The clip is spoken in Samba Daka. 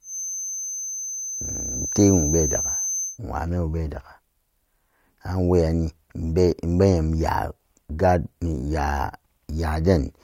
den intewon be dakka innxwa menbu re dakka an weyanni imbeya ya ya denne